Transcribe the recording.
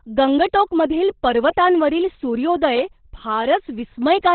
गंगटोकमधील पर्वतांवरील सूर्योदय फारच विस्मयकारक